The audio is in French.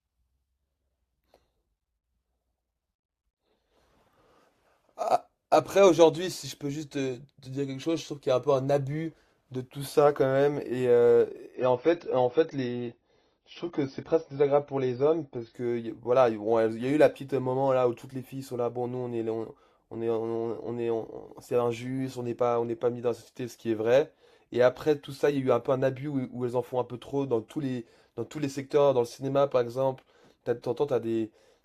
A- Après, aujourd'hui, si je peux juste te, te dire quelque chose, je trouve qu'il y a un peu un abus de tout ça quand même. Et, euh, et en fait, en fait les... je trouve que c'est presque désagréable pour les hommes parce que y- voilà, y- bon, il y a eu la petite moment là où toutes les filles sont là, bon, nous on est, on, on est, on, on est, on- c'est injuste, on n'est pas, on n'est pas mis dans la société, ce qui est vrai. Et après tout ça, il y a eu un peu un abus où, où elles en font un peu trop dans tous les, dans tous les secteurs, dans le cinéma par exemple. T'as- T'entends, t'as des